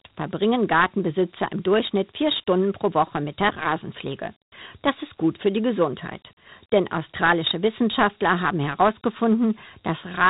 verbringen Gartenbesitzer im Durchschnitt vier Stunden pro Woche mit der Rasenpflege. Das ist gut für die Gesundheit. Denn australische Wissenschaftler haben herausgefunden, dass